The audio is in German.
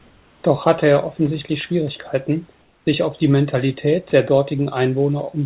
Doch hatte er offensichtlich Schwierigkeiten, sich auf die Mentalität der dortigen Einwohner